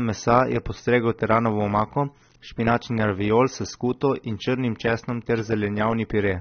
mesa je postregel teranovo omako, špinačni raviol s skuto in črnim česnom ter zelenjavni pire.